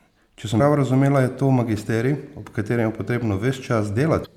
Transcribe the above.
Če sem prav razumela, je to magisterij, ob katerem je potrebno ves čas delati?